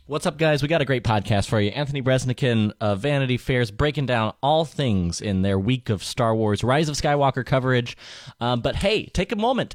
What's up, guys? We got a great podcast for you. Anthony Breznican of Vanity Fair's breaking down all things in their week of Star Wars Rise of Skywalker coverage. Um, but hey, take a moment